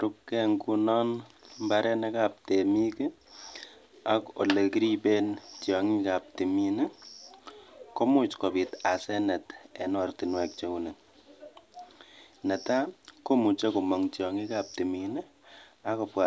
Ingorubke ng'unon imbarenikab temiik ak olekiriben tiong'ikab timiin komuch kobit asenet en ortinwek cheuni, netaa komuche komong tiong'ikab timiin ak kobwa